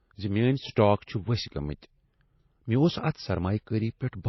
ز میٛٲنۍ سٹاک چھ ؤستھ گٔمٕتۍ۔ مےٚ اوس اتھ سرمایہ کٲری پیٹھ